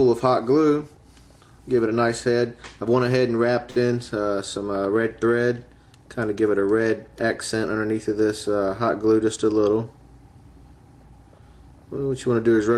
of hot glue give it a nice head. I went ahead and wrapped in uh, some uh, red thread, kind of give it a red accent underneath of this uh, hot glue just a little. What you want to do is